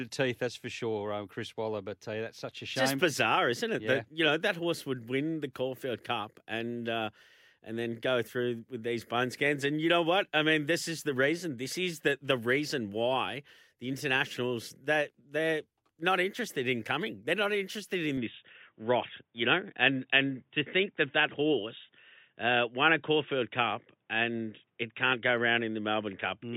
teeth, that's for sure, um, Chris Waller. But uh, that's such a shame. Just bizarre, isn't it? Yeah. That you know that horse would win the Caulfield Cup and. Uh, and then go through with these bone scans. And you know what? I mean, this is the reason. This is the, the reason why the internationals that they're, they're not interested in coming. They're not interested in this rot, you know, and and to think that that horse uh, won a Caulfield Cup and it can't go around in the Melbourne Cup, mm.